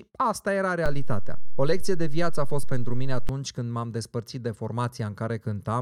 asta era realitatea. O lecție de viață a fost pentru mine atunci când m-am despărțit de formația în care cântam,